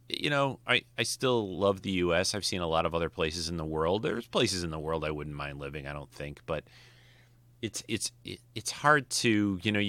you know I I still love the U.S. I've seen a lot of other places in the world. There's places in the world I wouldn't mind living. I don't think, but it's it's it's hard to you know you